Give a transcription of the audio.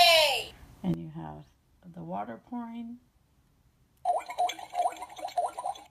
the water pouring.